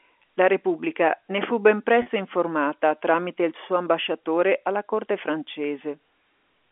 La Repubblica ne fu ben presto informata tramite il suo ambasciatore alla corte francese.